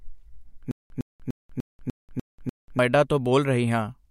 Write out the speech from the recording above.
ਨੌਇਡਾ ਤੋਂ ਬੋਲ ਰਹੀ ਹਾਂ।